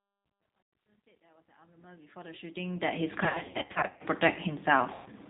Mister Patterson said there was an argument before the shooting and that his client had tried to protect himself